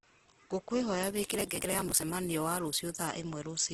ngũkwĩhoya wĩkĩre ngengere ya mũcemanio wa rũciũ thaa ĩmwe rũci-inĩ